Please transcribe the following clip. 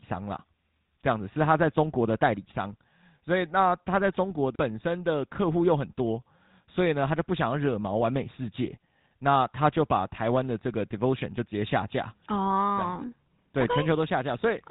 商了。这样子是他在中国的代理商，所以那他在中国本身的客户又很多，所以呢他就不想要惹毛完美世界，那他就把台湾的这个 devotion 就直接下架哦，这样子，对，全球都下架，所以